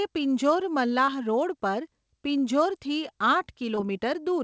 Pinjore Mallah road પર પિંજોરથી આઠ કિલોમીટર દૂર